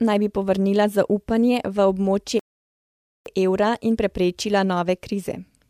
naj bi povrnila zaupanje v območje evra in preprečila nove krize.